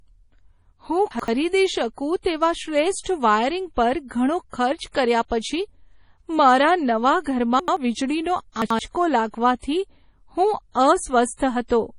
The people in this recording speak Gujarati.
હું ખરીદી શકું તેવા શ્રેષ્ઠ વાયરિંગ પર ઘણો ખર્ચ કર્યા પછી મારા નવા ઘરમાં વીજળીનો આંચકો લાગવાથી હું અસ્વસ્થ હતો.